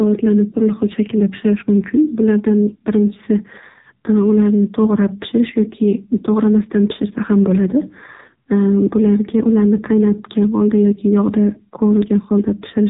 sabzavotlarni turli xil shaklda pishirish mumkin. Bulardan birinchisi, ularni to'grab pishirish yoki to'g'ramasdan pishirsa ham bo'ladi. Bularga ularni qaynatgan holda yoki yog'da qovurilgan holda pishirish